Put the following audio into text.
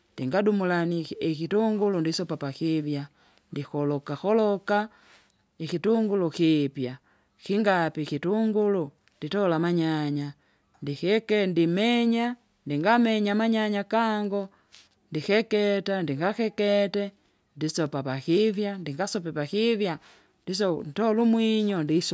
Ndingadumulanike ikitunguru ndisopa pakivya, ndikoloka koloka, ikitunguru kiipya, kingapya ikitunguru, nditola amanyanya, ndikike ndimenya, ndingamenya amanyanya kangu, ndikeketa ndikakekete, ndisopa pakivya ndingasope pakivya, ndiso utula umwinyo ndisopa